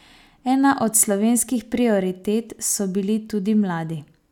Ena od slovenskih prioritet so bili tudi mladi.